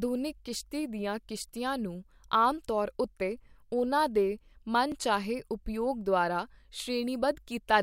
ਆਧੁਨਿਕ ਕਿਸ਼ਤੀ ਦੀਆਂ ਕਿਸ਼ਤੀਆਂ ਨੂੰ ਆਮ ਤੌਰ ਉੱਤੇ ਉਹਨਾਂ ਦੇ ਮਨਚਾਹੇ ਉਪਯੋਗ ਦੁਆਰਾ ਸ਼੍ਰੇਣੀਬੱਧ ਕੀਤਾ